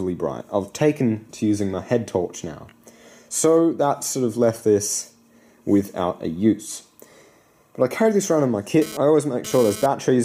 bright i've taken to using my head torch now so that sort of left this without a use but i carry this around in my kit i always make sure there's batteries